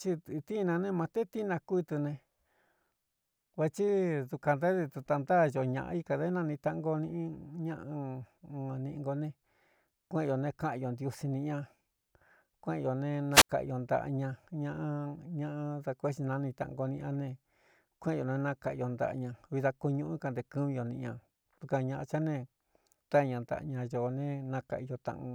citíin na ne mátee tíina kúitɨ ne vathi dukān nta éde tutantáa ño ñāꞌa i kādā é naniꞌi taꞌan nko niꞌi ña niꞌi ngo ne kuéꞌen ō ne káꞌan o ndiusi niꞌi ña kuéꞌen ō ne nakaꞌio ntaꞌa ña ñaꞌa ñaꞌa da kuéꞌxi náni taꞌan ko niꞌi a ne kuéꞌen o ne nakaꞌio ntaꞌa ña vi da kuñuꞌu kan nte kɨmi o niꞌi ña dukaan ñāꞌa chá ne tá ña ntaꞌa ña ñoo ne nakaꞌio taꞌan